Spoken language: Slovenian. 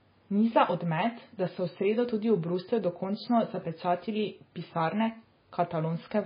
Ni za odmet, da so v sredo tudi v Bruslju dokončno zapečatili pisarne katalonske